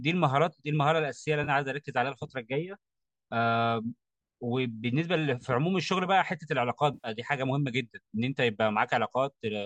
دي المهارات دي المهاره الاساسيه اللي انا عايز اركز عليها الفتره الجايه آه وبالنسبه ل- في عموم الشغل بقى حته العلاقات بقى دي حاجه مهمه جدا ان انت يبقى معاك علاقات آه،